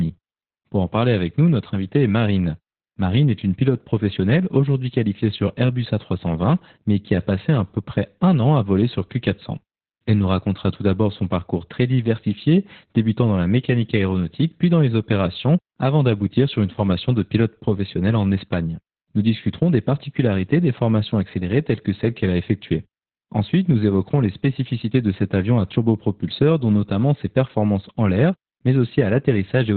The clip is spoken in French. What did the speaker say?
Pour en parler avec nous, notre invitée est Marine. Marine est une pilote professionnelle, aujourd'hui qualifiée sur Airbus A320, mais qui a passé à peu près un an à voler sur Q400. Elle nous racontera tout d'abord son parcours très diversifié, débutant dans la mécanique aéronautique, puis dans les opérations, avant d'aboutir sur une formation de pilote professionnel en Espagne. Nous discuterons des particularités des formations accélérées telles que celles qu'elle a effectuées. Ensuite, nous évoquerons les spécificités de cet avion à turbopropulseur, dont notamment ses performances en l'air, mais aussi à l'atterrissage et